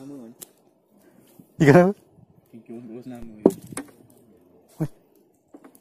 nama kan? Tiga nama? Tiga belas nama.